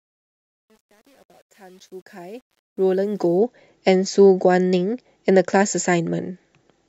we studied about Tan Choo Kai Roland Goh and Su Guaning in the class assignment